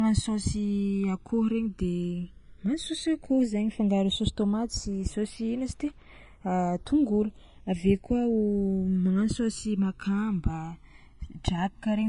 magnano saosy akôho regny de mahazo saosy akôho zainy fangaro saosy tômaty sy saosy ino izy ty, tongolo, avy eo koa o magnano saosy makamba, drakaka regny